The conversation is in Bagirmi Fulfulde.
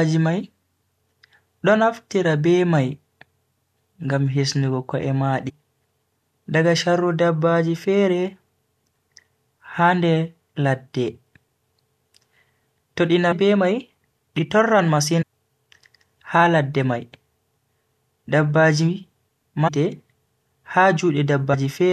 mai do naftira be mai ngam hisnugo ko'e madi daga sharru dabbaaji fere hande ladde. to di be mai di torran masin ha ladde mai dabbaji hite ha Juude dabbaji fere